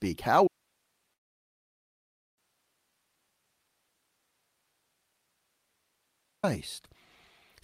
speak, how we Christ.